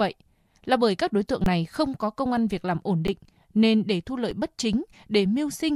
vậy? Là bởi các đối tượng này không có công ăn việc làm ổn định, nên để thu lợi bất chính, để mưu sinh